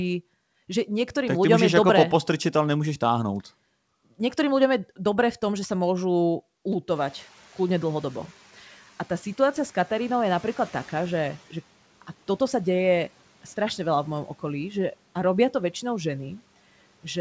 aby že niektorým tak ľuďom je dobré... Tak ty postrčiť, ale nemôžeš táhnúť niektorým ľuďom je dobre v tom, že sa môžu lutovať kľudne dlhodobo. A tá situácia s Katarínou je napríklad taká, že, že a toto sa deje strašne veľa v mojom okolí, že, a robia to väčšinou ženy,